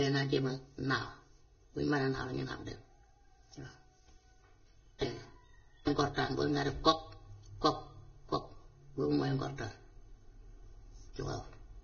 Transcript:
lay naa jéem a naaw, bu ñu mënee naaw ñu naaw dem waa. Ngortaan booy nga def kok kok kok loolu mooy ngortaan ci wolof.